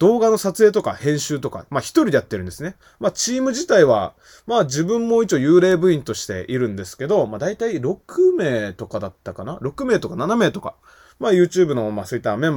動画の撮影とか編集とか、まあ、一人でやってるんですね。まあ、チーム自体は、まあ、自分も一応幽霊部員としているんですけど、まあ、大体6名とかだったかな ?6 名とか7名とか、まあ、YouTube の、まあ、そういったメン